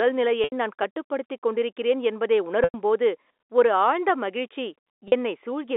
உடல்நிலையை நான் கட்டுப்படுத்திக் கொண்டிருக்கிறேன் என்பதை உணரும்போது ஒரு ஆழ்ந்த மகிழ்ச்சி என்னை சூழ்கிறது.